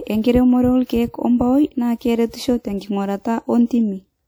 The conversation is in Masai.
enkiremore olkeek ombaoi naa keretisho tenking'urata ootimi